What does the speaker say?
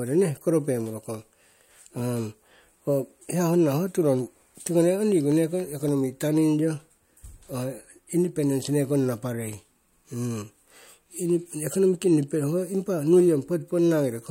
gnori koro pemorokong ho hia hoona ho turong tiko ne ong riku nekong. economic taningyo ho independence nekong naparei economic independence ho impah nuiyong poti poonaki ho